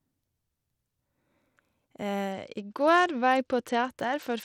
I går var jeg på teater for